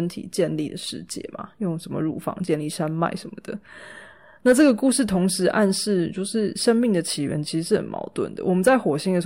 体建立了世界嘛，用什么乳房建立山脉什么的。那这个故事同时暗示，就是生命的起源其实是很矛盾的。我们在火星的时